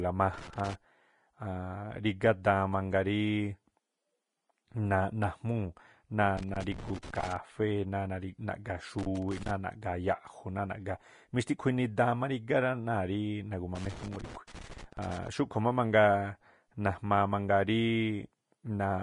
majan, rígá daan mangaa rííꞌ najmúu̱ náa̱ nari̱gu kafée̱, náa̱ naꞌga̱a̱ xuwiꞌ, náa̱ naꞌga̱a̱ ya̱ꞌju̱, náa̱ naꞌga̱a̱ mixtiꞌkhuu inii daan má rígá rá náa̱ rí nagu̱ma méjúúnꞌ ríꞌkhui̱, xúꞌkhu̱ má mangaa najmaa mangaa rííꞌ